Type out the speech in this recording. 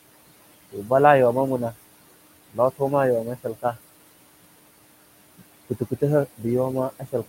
ye bwalah a yuwa ma muna, lotuma ayuwa ma shilkah, kutah-kutaha ba yuwama a shilkah,